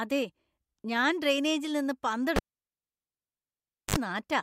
അതെ, ഞാൻ ഡ്രെയിനേജിൽ നിന്ന് പന്ത് നാറ്റാ .